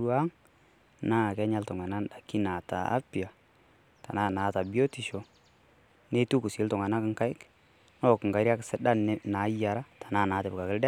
murua ang' naa Kenyaa iltung'anak daiki naata afia naa naata biotisho neituku sii iltung'anak inkaik neak inkariak sidan naayiara tenaa naatipikaki